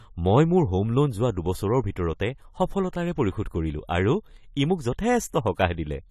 মই মোৰ home loan লোৱাৰ দুবছৰৰ ভিতৰতে সফলতাৰে পৰিশোধ কৰিলো আৰু ই মোক যথেষ্ট সকাহ দিলে।